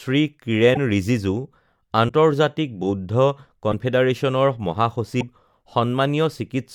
শ্ৰী কিৰেন ৰিজিজু, আন্তৰ্জাতিক বৌদ্ধ কনফেডাৰেশ্যনৰ মহাসচিব সন্মানীয় চিকিৎসক